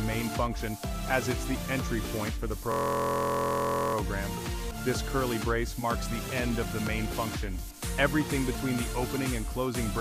main function, as it's the entry point for the program. This curly brace marks the end of the main function. Everything between the opening and closing